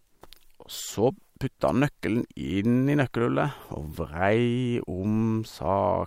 Og så putta han nøkkelen inn i nøkkelhullet og vrei om sakte.